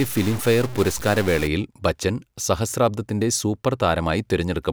Filmfare പുരസ്കാരവേളയിൽ ബച്ചൻ സഹസ്രാബ്ദത്തിന്റെ super താരമായി തിരഞ്ഞെടുക്കപ്പെട്ടു.